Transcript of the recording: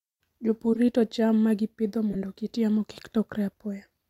Jopur rito cham ma gipidho mondo kit yamo kik lokre apoya.